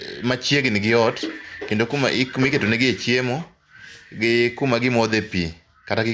machiegni gi ot kendo kuma iketo negie chiemo gi kuma gimodhe pii